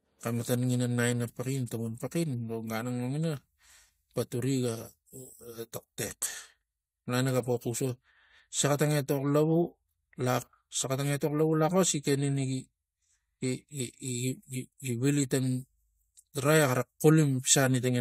Xematan ngina naina paxin tavan lo ganang longina paturiga ga tatex malan naga po xus vo saxa tang etok lavu saxa tang etok lavu laxos gi ken ini gi- gi gi- gi vili tang xarxulim pisani tangina